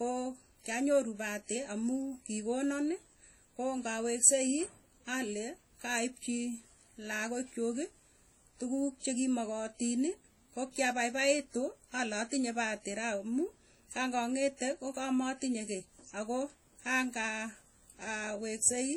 koo kianyoruu pahati amuu kikonan ii koo ngaweksei ale kaipchii lakokchuuk tuguk chekimakatinii koo kiapaipaitu ale atinye pahati raa amu kangang'ete koo kamatinye kiiy akoo kangaa weksei